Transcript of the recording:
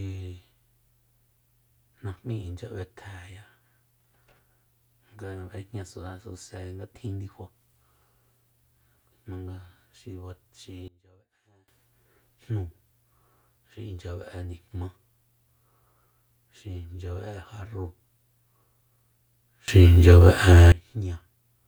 najmí inchya b'etj'éya nga b'ejña susesuse nga tjin ndifa jmanga xiba- xi inchya be'e jnu xi inchya be'e nijmá xi inchya be'e jarrúu xi inchya be'e jña